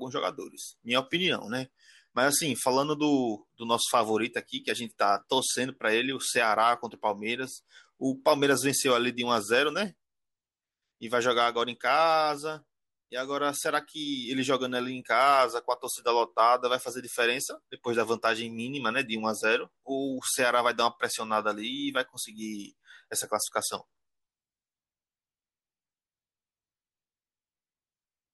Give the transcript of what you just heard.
alguns jogadores. Minha opinião, né? Mas assim, falando do, do nosso favorito aqui, que a gente tá torcendo para ele, o Ceará contra o Palmeiras. O Palmeiras venceu ali de um a zero né? E vai jogar agora em casa. E agora, será que ele jogando ali em casa, com a torcida lotada, vai fazer diferença depois da vantagem mínima, né, de um a zero Ou o Ceará vai dar uma pressionada ali e vai conseguir essa classificação?